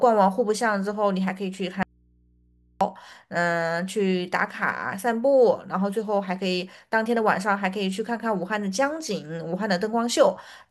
逛完户部巷之后，你还可以去看嗯，去打卡散步，然后最后还可以当天的晚上还可以去看看武汉的江景、武汉的灯光秀，